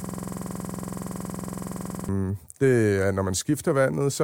Øhm, det er, når man skifter vandet, så